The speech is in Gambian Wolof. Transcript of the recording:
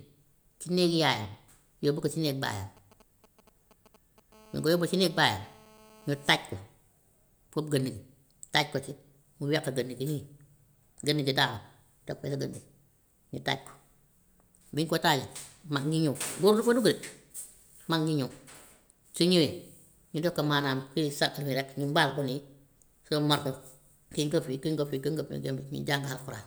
ci néegi yaayam yóbbu ko si néeg baayam, su ñu ko yóbboo si néeg baayam ñu taaj ko, pour gënni taaj ko ci mu weq gënn gi nii, gënn gi daanu, teg ko si gënn gi ñu taaj ko, bi ñu ko taajee mag ñi ñëw góor du fa dugg de mag ñi ñëw suñ ñëwee ñu jox ko maanaam kii sàq bi rek ñu mbaal ko nii, sëlmal ko kii ngëf bii kii ngëf bii kii ngëf bii ngeen ñu jàng alxuraan